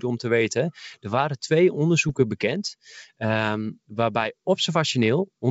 om te weten. Er waren twee onderzoeken bekend, ehm, waarbij observationeel